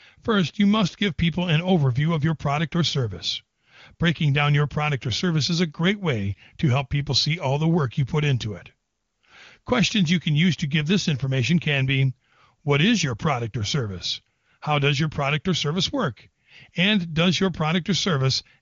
First, you must give people an overview of your product or service. Breaking down your product or service is a great way to help people see all the work you put into it. Questions you can use to give this information can be What is your product or service? How does your product or service work? And does your product or service